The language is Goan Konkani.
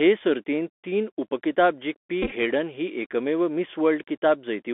हे सर्तींत तीन उपकिताब जिखपी हेडन ही एकमेव मिस वर्ल्ड किताब जैतिवंत.